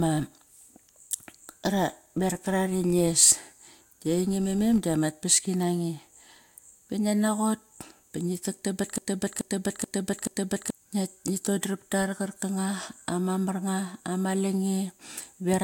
ba qarare nges. Ainge me mem diamat paski nange. Va nguat naqot ba ngi taktam bat Ngi todrapta na qarkanga ama mar nga ama lange vera